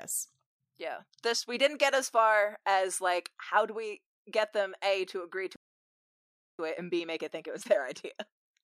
Yeah. This we didn't get as far as like how do we get them A to agree to it and B make it think it was their idea.